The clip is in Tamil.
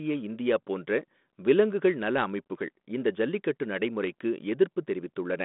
இந்தியா போன்ற விலங்குகள் நல அமைப்புகள் இந்த ஜல்லிக்கட்டு நடைமுறைக்கு எதிர்ப்பு தெரிவித்துள்ளன.